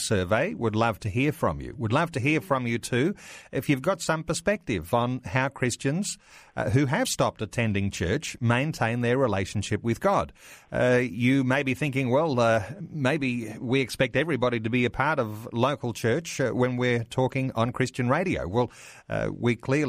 survey. Would love to hear from you. Would love to hear from you too if you've got some perspective on how Christians uh, who have stopped attending church maintain their relationship with God. Uh, you may be thinking, well, uh, maybe we expect everybody to be a part of local church church uh, when we're talking on Christian radio? Well, uh, we clearly